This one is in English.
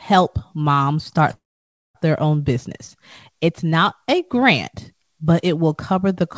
help moms start their own business. It's not a grant, but it will cover the